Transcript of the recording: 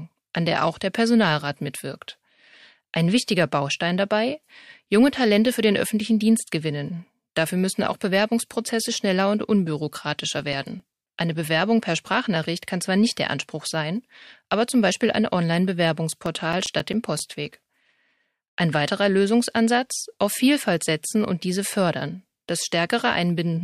an der auch der Personalrat mitwirkt. Ein wichtiger Baustein dabei, junge Talente für den öffentlichen Dienst gewinnen. Dafür müssen auch Bewerbungsprozesse schneller und unbürokratischer werden. Eine Bewerbung per Sprachnachricht kann zwar nicht der Anspruch sein, aber zum Beispiel ein Online-Bewerbungsportal statt dem Postweg. Ein weiterer Lösungsansatz, auf Vielfalt setzen und diese fördern das stärkere Einbinden